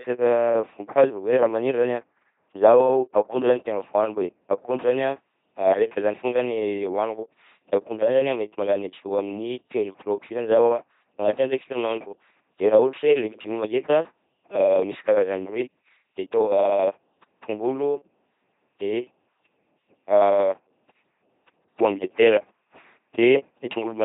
resaka voankazo hoe raha magniry zany a, izaho akondro zany tegna fohaniko e. Akondro zany araika zany foagna zany hohaniko, de akondro zany zany a mety mahalany akeo amin'ny telo kilao akeo zany zaho a agnatin'ny raika herignandro. De raha ohatra hoe legioma ndraika misy karazany roy: de tô- tongolo de pomme de terra, de io tongolo